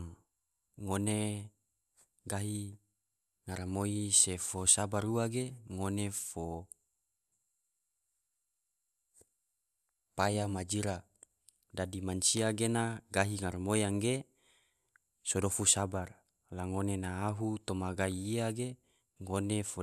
ngone gahi ngaramoi se fo sabar ua ge ngone fo paya ma jira, dadi mansia gena gahi ngaramoi ge so dofu sabar la ngone na ahu toma gai iya ge ngone fo